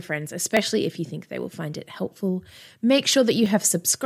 friends, especially if you think they will find it helpful. Make sure that you have subscribed